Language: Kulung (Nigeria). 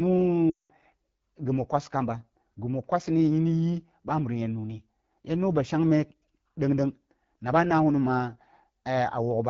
nu ghi mu kwasini kam ba ghi mu kwasini ni yi ɓa nburum ya nunii ya nuh ba shangme dengdeng nah na ba n wuni mah ah wog